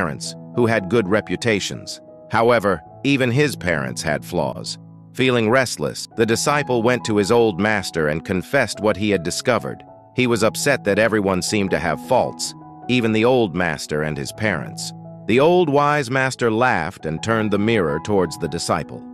parents, who had good reputations. However, even his parents had flaws. Feeling restless, the disciple went to his old master and confessed what he had discovered. He was upset that everyone seemed to have faults, even the old master and his parents. The old wise master laughed and turned the mirror towards the disciple.